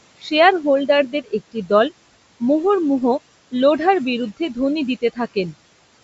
শেয়ারহোল্ডারদের একটি দল, মুহুর্মুহু, লোঢার বিরুদ্ধে ধ্বনি দিতে থাকেন